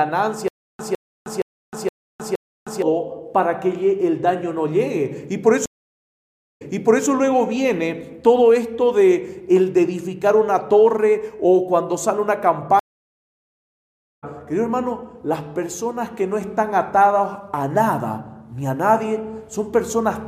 ganancias, todo para que el daño no llegue. Y por eso luego viene todo esto de el de edificar una torre o cuando sale una campaña guerra. Querido hermano, las personas que no están atadas a nada ni a nadie son personas